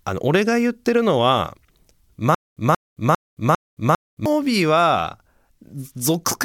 あの俺が言ってるのは漫の帯は続